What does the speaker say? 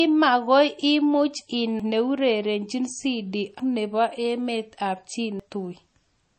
Kimakoi imuch inai neurerenjin Sidi nebo emet ab chi netui.